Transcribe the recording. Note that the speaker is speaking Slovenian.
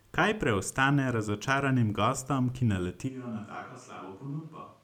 Kaj preostane razočaranim gostom, ki naletijo na tako slabo ponudbo?